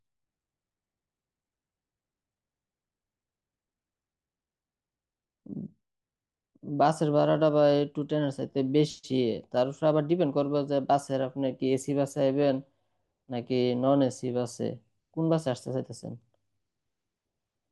বাসের ভাড়াটা বা একটু ট্রেনের চাইতে বেশি তার উপর আবার ডিপেন্ড করবে যে বাসের আপনি কি এসি বাসে আইবেন নাকি নন এসি বাসে কোন বাসে আসতে চাইতেছেন